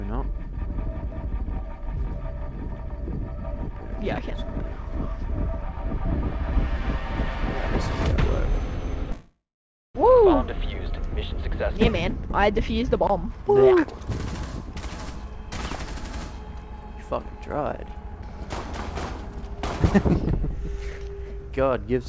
not. Yeah, I can. woo! Mission successful. Yeah, man. I defused the bomb. Yeah. You fucking tried. God, give